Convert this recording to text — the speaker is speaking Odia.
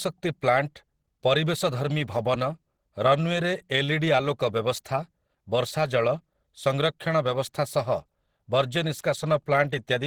ଶକ୍ତି ପ୍ଲାଣ୍ଟ, ପରିବେଶଧର୍ମୀ ଭବନ, ରନୱେରେ ଏଲ୍ଇଡି ଆଲୋକ ବ୍ୟବସ୍ଥା, ବର୍ଷାଜଳ, ସଂରକ୍ଷଣ ବ୍ୟବସ୍ଥା ସହ ବର୍ଜ୍ୟ ନିଷ୍କାସନ ପ୍ଲାଣ୍ଟ ଇତ୍ୟାଦି